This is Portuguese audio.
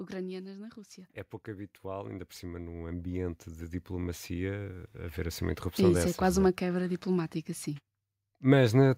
ucranianas na Rússia. É pouco habitual, ainda por cima num ambiente de diplomacia, haver assim uma interrupção Isso, é dessas. Isso é quase uma quebra diplomática, sim. Mas na